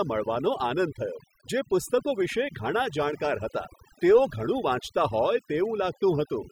મળવાનો આનંદ થયો, જે પુસ્તકો વિશે ઘણા જાણકાર હતા. તેઓ ઘણું વાંચતા હોય તેવું લાગતું હતું.